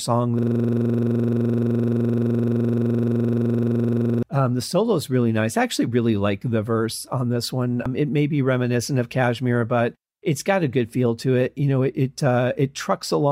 song than Um, the solo is really nice. I actually really like the verse on this one. Um, it may be reminiscent of Kashmir, but it's got a good feel to it. You know, it it, uh, it trucks along